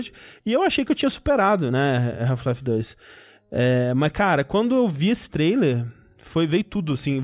E eu achei que eu tinha superado, né? Half-Life 2. É, mas, cara, quando eu vi esse trailer, foi, veio tudo, assim.